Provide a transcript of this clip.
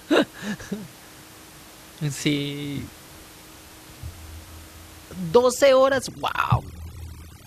Sí. Doce horas. Wow.